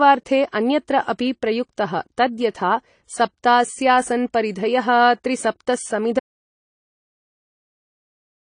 जीवार्थे अन्यत्र अपि प्रयुक्तः तद् यथा सप्तास्यासन् परिधयः त्री सप्तः समिधः